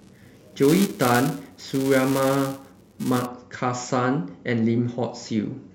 Joel Tan Suratman Markasan and Lim Hock Siew